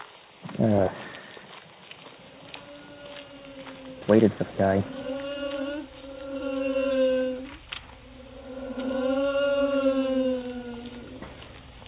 Ugh. waited for the guy.